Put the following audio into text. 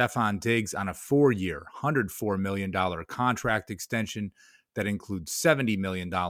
Stefon Diggs on a four year, $104 million contract extension that includes $70 million